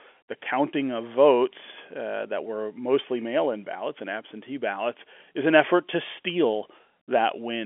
the counting of votes uh, that were mostly mail in ballots and absentee ballots is an effort to steal that win